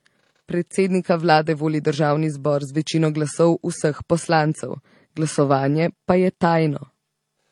Predsednika vlade voli državni zbor z večino glasov vseh poslancev, glasovanje pa je tajno.